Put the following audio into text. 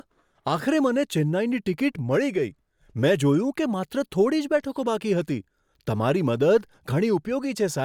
આખરે મને ચેન્નઈની ટિકિટ મળી ગઈ. મેં જોયું કે માત્ર થોડી જ બેઠકો બાકી હતી. તમારી મદદ ઘણી ઉપયોગી છે, સાહેબ.